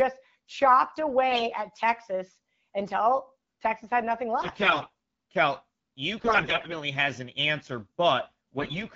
just chopped away at Texas until Texas had nothing left. So Cal, Cal, UConn definitely has an answer, but what UConn